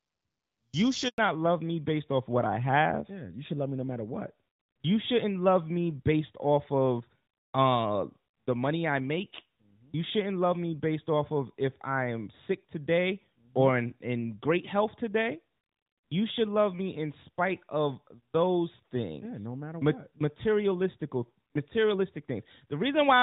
you should not love me based off what I have. Yeah, you should love me no matter what. You shouldn't love me based off of uh the money I make you shouldn't love me based off of if I am sick today or in, in great health today. You should love me in spite of those things. Yeah, no matter Ma- what. Materialistical materialistic things. The reason why